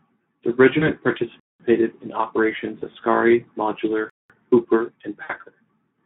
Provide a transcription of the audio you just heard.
The regiment participated in Operations Askari, Modular, Hooper and Packer.